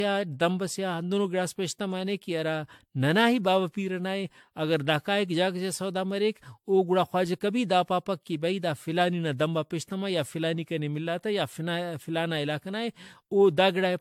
آدمب سے آ ہندنو گڑاس پیشتمانے کہ ہرا ننا ہی باوہ پیرہ نائے اگر دا کائک جاگہ سے آ سودا مریک او گڑا خواجہ کبھی دا پاپک کہ بھئی دا فلانی نا دمب آ پیشتما یا فلانی کنے ملا تہ یا فلانہ علاقہ نائے او دا گڑائے